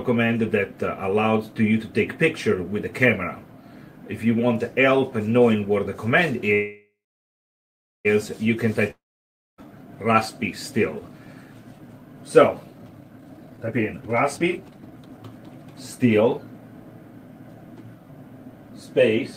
command that uh, allows to you to take picture with the camera. If you want help knowing where the command is, you can type raspi still. So, type in raspi still space